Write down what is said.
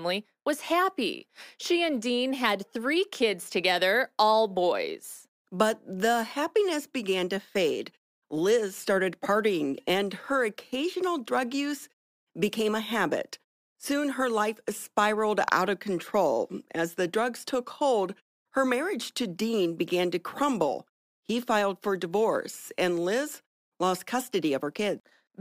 was happy. She and Dean had three kids together, all boys. But the happiness began to fade. Liz started partying, and her occasional drug use became a habit. Soon her life spiraled out of control. As the drugs took hold, her marriage to Dean began to crumble. He filed for divorce, and Liz lost custody of her kids.